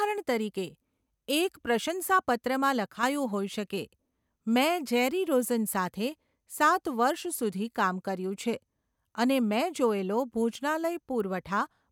તરીકે, એક પ્રશંસાપત્રમાં લખાયું હોઈ શકે, 'મેં જેરી રોઝન સાથે સાત વર્ષ સુધી કામ કર્યું છે અને મેં જોયેલો ભોજનાલય પુરવઠા